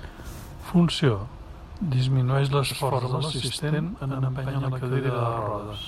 Funció: disminueix l'esforç de l'assistent en empènyer la cadira de rodes.